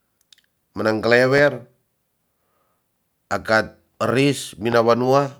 menang kalewer akat eris mina wanua